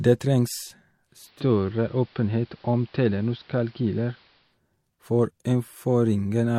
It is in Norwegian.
Det trengs større åpenhet om Telenors kalkyler for innføringen